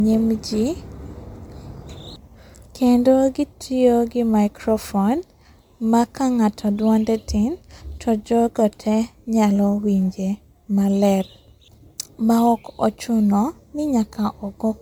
nyimjii kendo, gitiyo gi microphone makang'ato duonde tin to jogo te nyalo winje maler maok ochuno ni nyaka ogo